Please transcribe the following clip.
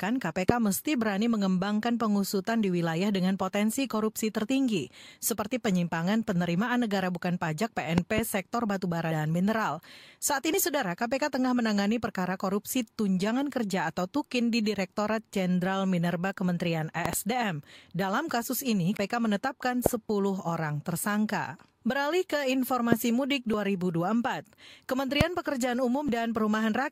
KPK mesti berani mengembangkan pengusutan di wilayah dengan potensi korupsi tertinggi, seperti penyimpangan penerimaan negara bukan pajak PNP sektor batubara dan mineral. Saat ini, Saudara, KPK tengah menangani perkara korupsi tunjangan kerja atau TUKIN di Direktorat Jenderal Minerba Kementerian ESDM. Dalam kasus ini, KPK menetapkan 10 orang tersangka. Beralih ke informasi mudik 2024. Kementerian Pekerjaan Umum dan Perumahan